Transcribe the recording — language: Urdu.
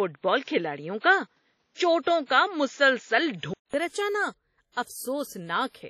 فٹ بال کھلاڑیوں کا چوٹوں کا مسلسل ڈھونگ رچانا افسوسناک ہے